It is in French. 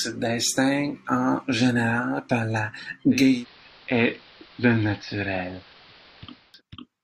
se distingue en général par la gaieté et le naturel.